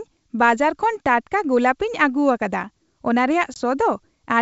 ᱵᱟᱡᱟᱨ ᱠᱷᱚᱱ ᱴᱟᱴᱠᱟ ᱜᱳᱞᱟᱯᱤᱧ ᱟᱹᱜᱩᱣᱟᱠᱟᱫᱟ ᱾ ᱚᱱᱟ ᱨᱮᱭᱟᱜ ᱥᱚ ᱫᱚ